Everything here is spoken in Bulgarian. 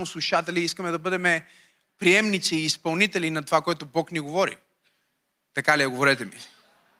слушатели, искаме да бъдем приемници и изпълнители на това, което Бог ни говори. Така ли е, говорете ми?